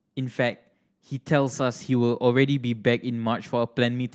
in fact he tells us he will already be back in March for a planned